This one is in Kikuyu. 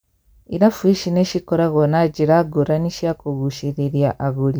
Irabu ici nĩcikoragwo na njĩra ngũrani cia kũgucĩrĩria agũri.